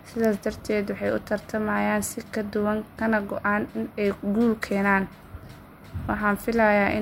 sidaas darteed waxay u tartamayaan si ka duwan kana go’an in ay guul keenaan. Waxaan filayaa